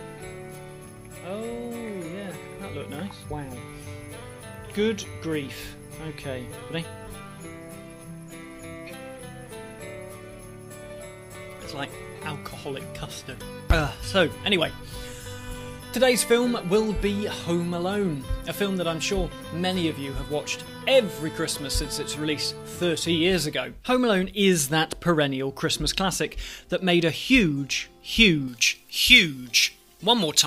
Oh, yeah, that looked nice. Wow. Good grief. Okay, ready? It's like alcoholic custard. Uh, so, anyway, today's film will be Home Alone, a film that I'm sure many of you have watched every Christmas since its release 30 years ago. Home Alone is that perennial Christmas classic that made a huge, huge, huge, one more